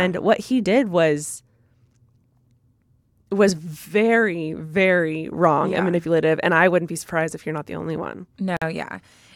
yeah. what he did was was very, very wrong and manipulative. And I wouldn't be surprised if you're not the only one. No, yeah.